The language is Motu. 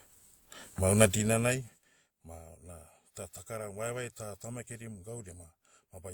ma una dinanai, ma una, ta- takaram vaevae ta- tamakedim gaudia ma- ma